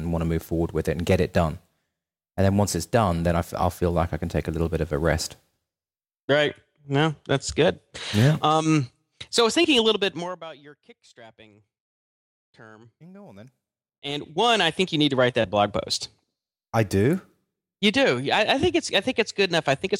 and want to move forward with it and get it done. And then once it's done, then i f- I'll feel like I can take a little bit of a rest. Right. No, that's good. Yeah. Um, so I was thinking a little bit more about your kickstrapping term. You can go on then. And one, I think you need to write that blog post. I do. You do. I, I, think it's. I think it's good enough. I think it's